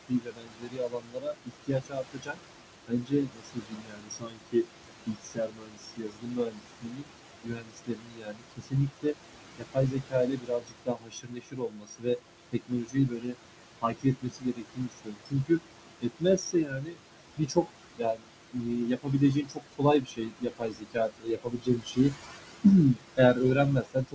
ve benzeri alanlara ihtiyaç artacak. Bence nasıl diyeyim yani şu anki bilgisayar mühendisi, yazılım mühendisliğinin mühendislerinin yani kesinlikle yapay zeka ile birazcık daha haşır neşir olması ve teknolojiyi böyle takip etmesi gerektiğini düşünüyorum. Çünkü etmezse yani birçok yani yapabileceğin çok kolay bir şey yapay zekada yapabileceğin bir şeyi eğer öğrenmezsen çok